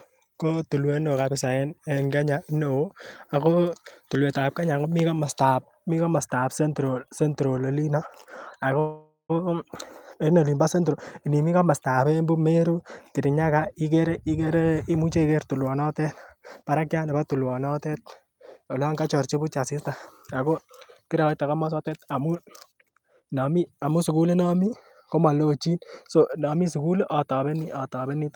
ko tulwet neo kabisa en Kenya neo ako tulwetab kenya komi komostab Central olino ako inimi komostab Embu, Meru, Kirinyaga inuche iger tulwanitet, barakyat nebo tulwanatet olong'kochorji buch asista, ako kiroite komosotet amun sugulit nomi komalojin so inomi sugul ii otobeni